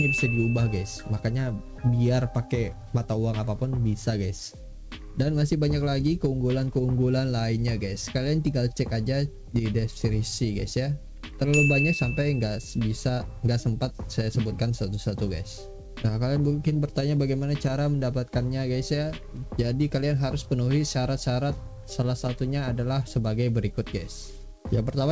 bisa diubah guys makanya biar pakai mata uang apapun bisa guys dan masih banyak lagi keunggulan-keunggulan lainnya guys kalian tinggal cek aja di deskripsi guys ya terlalu banyak sampai nggak bisa nggak sempat saya sebutkan satu-satu guys Nah kalian mungkin bertanya bagaimana cara mendapatkannya guys ya Jadi kalian harus penuhi syarat-syarat Salah satunya adalah sebagai berikut guys yang pertama